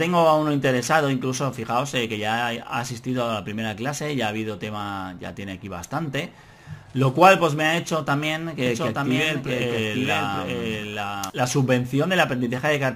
tengo a uno interesado, incluso fijaos que ya ha asistido a la primera clase, ya ha habido tema, ya tiene aquí bastante. Lo cual pues me ha hecho también que, active eh, mm, la, subvención del aprendizaje de